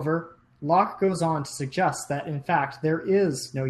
Moreover, Locke goes on to suggest that in fact there "is" no